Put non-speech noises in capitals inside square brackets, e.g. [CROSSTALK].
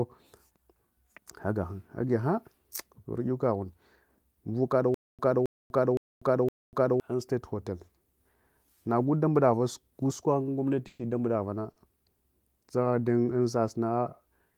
agahanye, agi-hang [NOISE] vur yukaghune vukad un st-al-e hotel nagu sukohun gomnati tumbuƌuvana ƌzagha ahƌiyalusasna hangh